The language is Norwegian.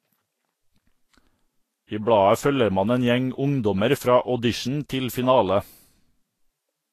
I bladet følger man en gjeng ungdommer fra audition til finale.